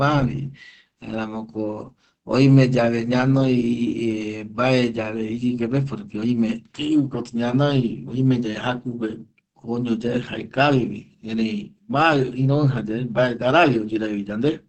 mavi jaeramoko oime yave ñanoi mbae yave iyƚkepe porque oime yave ivƚ kotƚ ñanoi oime yave jakugue koño yae jaekavivi erei ma iroƚja yae mbae ngaravi oyƚraivi yande